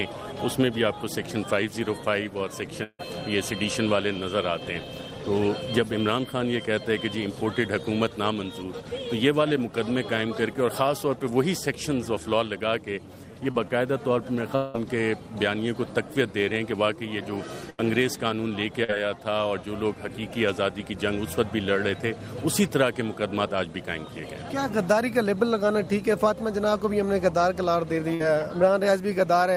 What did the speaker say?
उसमें भी आपको सेक्शन 505 और सेक्शन ये सिडिशन वाले नज़र आते हैं तो जब इमरान खान ये कहते हैं कि जी इम्पोर्टेड हकूमत नामंजूर तो ये वाले मुकदमे कायम करके और ख़ास तौर पर वही सेक्शन ऑफ लॉ लगा के ये बाकायदा तौर पर मेरे ख्याल उनके बयानी को तकवीत दे रहे हैं कि वाकई ये जो अंग्रेज़ कानून लेके आया था और जो लोग हकीकी आज़ादी की जंग उस वक्त भी लड़ रहे थे उसी तरह के मुकदमा आज भी कायम किए गए क्या गद्दारी का लेबल लगाना ठीक है फातमा जना को भी हमने गद्दार कलार दे दिया है इमरान रियाज भी गद्दार है